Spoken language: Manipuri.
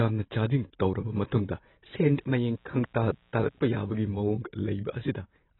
ꯌꯥꯝꯅ ꯆꯥꯗꯤꯡ ꯇꯧꯔꯕ ꯃꯇꯨꯡꯗ ꯁꯦꯟ ꯃꯌꯦꯡ ꯈꯪꯇꯥ ꯇꯥꯔꯛꯄ ꯌꯥꯕꯒꯤ ꯃꯋꯣꯡ ꯂꯩꯕ ꯑꯁꯤꯗ